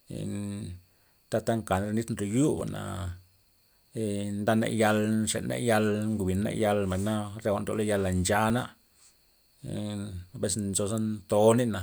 emm- tata nkana re nit nryo yuba'na ee ndana yal, nxena yal, ngobina yal mbay na re jwa'n ndolo lo yala' nchana emm- abes ze ntoneyna